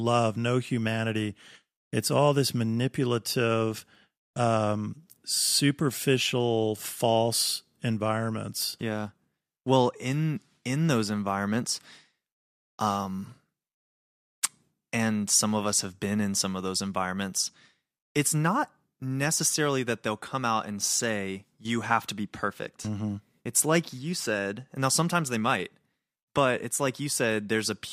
love, no humanity it's all this manipulative, um, superficial, false environments. Yeah. Well, in in those environments, um, and some of us have been in some of those environments. It's not necessarily that they'll come out and say you have to be perfect. Mm-hmm. It's like you said, and now sometimes they might, but it's like you said, there's a